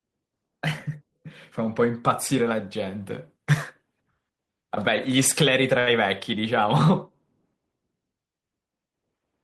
Fa un po' impazzire la gente. Vabbè, gli scleri tra i vecchi, diciamo.